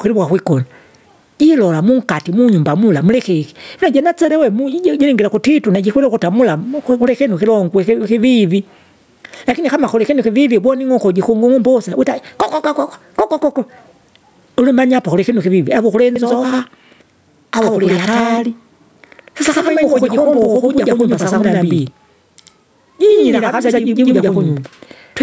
ukiliwuka kwigona, jilola munkati munyumba mula mulikiki, najinaselewe muiji jiringira kutiktu najikulila ukuta amulamu, kwekulikinu ikilongwe iki- ikivivi. Lakini kama kulikinu kivivi voning'uku jikung'umbusya wita, ulimenye apo kulikinu kivii avo kulinzoka au kuli hatari, sasa kama ing'uku jikumbuka ukuvuja kunyumba saa kumi nambil, jinyira kabisa jiv- jivuja kunyumba,